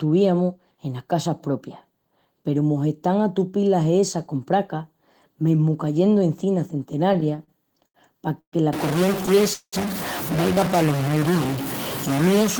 tuviamus enas casas propias peru mos están a tupil las hesas con pracas, mesmu cayendu anzinas centenarias, paque la corrienti essa vaiga palos Mairilis, i a mí essu pos me hiedi!